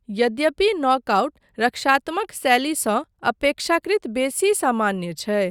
यद्यपि नॉकआउट रक्षात्मक शैलीसँ अपेक्षाकृत बेसी सामान्य छै।